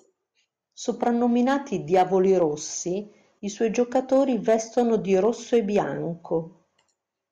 Soprannominati "Diavoli Rossi", i suoi giocatori vestono di rosso e bianco.